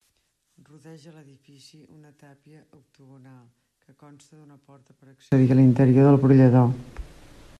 Rodeja l'edifici una tàpia octogonal, que consta d'una porta per a accedir a l'interior del brollador.